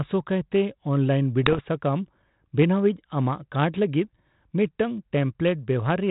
ᱟᱥᱳᱠᱟᱭᱛᱮ, online ᱵᱤᱰᱟᱹᱣ ᱥᱟᱠᱟᱢ ᱵᱮᱱᱟᱣᱤᱡᱪ ᱟᱢᱟᱜ ᱠᱟᱨᱰ ᱞᱟᱹᱜᱤᱫ ᱢᱤᱫᱴᱟᱝ ᱴᱮᱢᱯᱞᱮᱴ ᱵᱮᱣᱦᱟᱨ